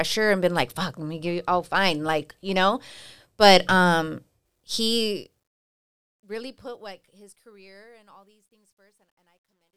pressure and been like, fuck, let me give you, oh, fine. Like, you know? But um he really put like his career and all these things first and, and I commended